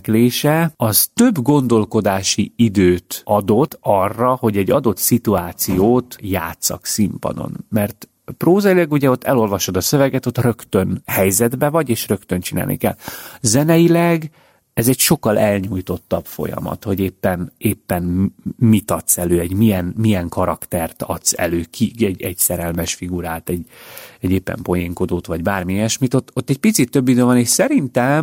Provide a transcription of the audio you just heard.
éneklése, az több gondolkodási időt adott arra, hogy egy adott szituációt játszak színpadon. Mert prózailag ugye ott elolvasod a szöveget, ott rögtön helyzetbe vagy, és rögtön csinálni kell. Zeneileg ez egy sokkal elnyújtottabb folyamat, hogy éppen, éppen mit adsz elő, egy milyen, milyen karaktert adsz elő, ki, egy, egy szerelmes figurát, egy, egy éppen poénkodót, vagy bármi ilyesmit, ott, ott egy picit több idő van, és szerintem